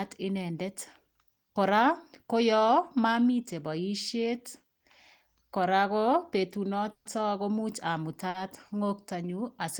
inendet kora koyoo mamite boishet kora ko betunoto komuch amutat ng'otonyu